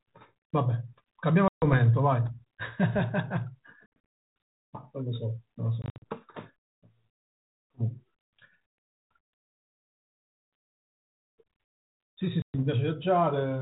Vabbè, cambiamo argomento, vai. Ma non lo so, non lo so. Comunque. Sì, sì, mi piace viaggiare.